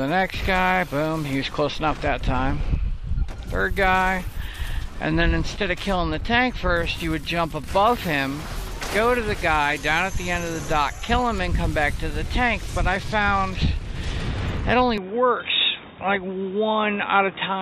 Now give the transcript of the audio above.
the next guy. Boom. He was close enough that time. Third guy. And then instead of killing the tank first, you would jump above him, go to the guy down at the end of the dock, kill him, and come back to the tank. But I found that only works like one out of time,